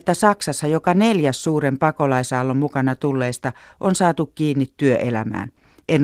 että Saksassa joka neljäs suuren pakolaisaallon mukana tulleista on saatu kiinni työelämään.